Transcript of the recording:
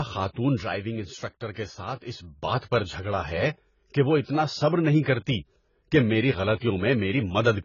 خاتون driving instructor کے ساتھ اس بات پر جھگڑا ہے کہ وہ اتنا صبر نہیں کرتی کہ میری غلطیوں میں میری مدد